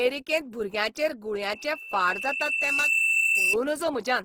अमेरीकेंत भुरग्यांचेर गुळयांचे फार जातात तें मात पळोवं नजो म्हज्यान.